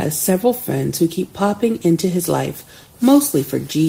has several friends who keep popping into his life, mostly for Jeeves'